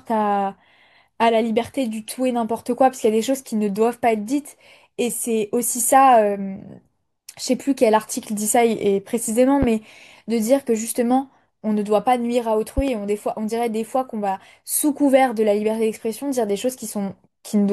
à à la liberté du tout et n'importe quoi, parce qu'il y a des choses qui ne doivent pas être dites. Et c'est aussi ça, euh, je sais plus quel article dit ça et, et précisément, mais de dire que justement, on ne doit pas nuire à autrui. Et on, des fois, on dirait des fois qu'on va, sous couvert de la liberté d'expression, dire des choses qui sont, qui ne